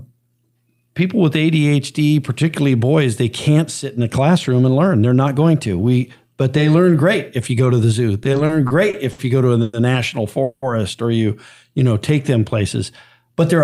people with ADHD, particularly boys, they can't sit in a classroom and learn. They're not going to. We but they learn great if you go to the zoo. They learn great if you go to the national forest or you you know take them places. But there are